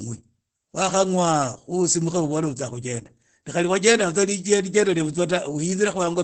umwe wacha mwaa uusimukhe ubola utsia khujenda na khali wajenda butsa lijenda lya butsa ta uyinzire khu hango